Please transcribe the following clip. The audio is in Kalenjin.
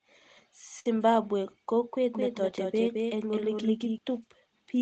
Zimbabwe: Kokwet netoche bek eng olikikitub